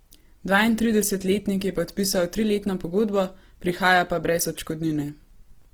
Dvaintridesetletnik je podpisal triletno pogodbo, prihaja pa brez odškodnine.